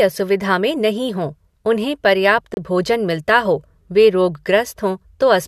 असुविधा में नहीं हों, उन्हे पर्याप्त भोजन मिलता हो, वे रोगग्रस्त हो तो